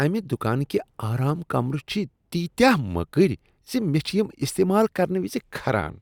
امہ دکانٕکہِ آرام كمرٕ چِٛھِ تیٖتیٛاہ مٔکٕرۍ ز مےٚ چھ یم استعمال کرنہٕ وِزِ كھران ۔